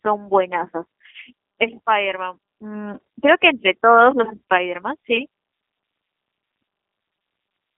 son buenazas. Spider-Man. mm, creo que entre todos los Spider-Man, sí.